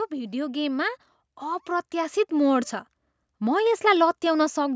Video गेममा अप्रत्याशित मोड छ। म यसलाई लत्याउन